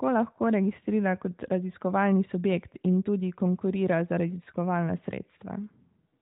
lahko registrira kot raziskovalni subjekt in tudi konkurira za raziskovalna sredstva.